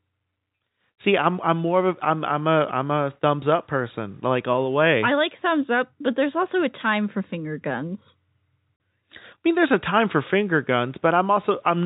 See, I'm I'm more of a I'm I'm a I'm a thumbs up person, like all the way. I like thumbs up, but there's also a time for finger guns. I mean, there's a time for finger guns, but I'm also I'm